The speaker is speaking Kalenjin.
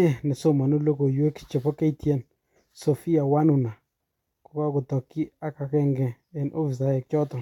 nesomonu logoiwek chebo KTN Sophia Wanuna kokokotokyi ak agenge eng ofisaek choton.